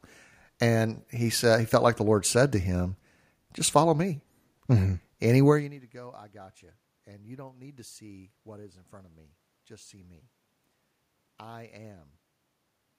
And he said he felt like the Lord said to him, "Just follow me. Mm-hmm. Anywhere you need to go, I got you. And you don't need to see what is in front of me. Just see me. I am